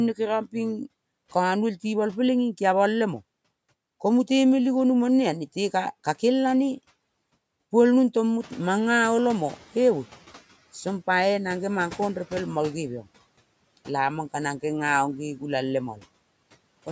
ne keriong ping kanuol timol pele-ing kiamol kiamol le mo. Ko mute meli gonu mone-a nete kakelane puolnung tong manga olo mo, eve song pea nangemang kong repelma geviong lamang ka nang kengaong ge gulang lemol ko